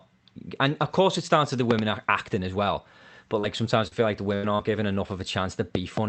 and of course it's down to the women acting as well but like sometimes i feel like the women aren't given enough of a chance to be funny